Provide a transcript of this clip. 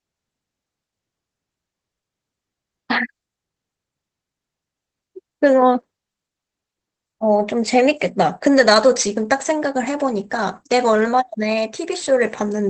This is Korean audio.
그거, 어, 좀 재밌겠다. 근데 나도 지금 딱 생각을 해보니까 내가 얼마 전에 TV쇼를